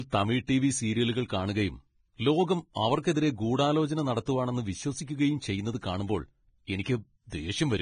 Tamil TV സീരിയലുകൾ കാണുകയും ലോകം അവർക്കെതിരെ ഗൂഢാലോചന നടത്തുവാണെന്ന് വിശ്വസിക്കുകയും ചെയ്യുന്നത് കാണുമ്പോൾ എനിക്ക് ദേഷ്യം വരും.